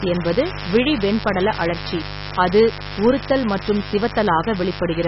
என்பது விழி வெண்படல அழற்சி, அது உறுத்தல் மற்றும் சிவத்தலாக வெளிப்படுகிறது.